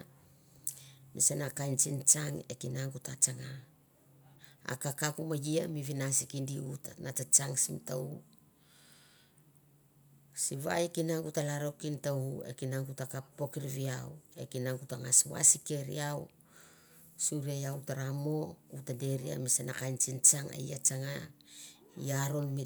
misana kain tsintsang e kinaugu ta tsanga. A kakauk me iau mi vinais kinda uta na tsatsang sim ta- u. Si vai e kinaugu ta lalro kin ta- u, e kinaugu ta kap pok rivi iau, e kinaugu ta ngas vais ken iau, suri iau tara mo uta deri misana kain tsintsang e i a tsanga i aron mi